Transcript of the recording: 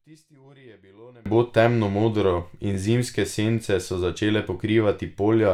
tisti uri je bilo nebo temno modro, in zimske sence so začele pokrivati polja,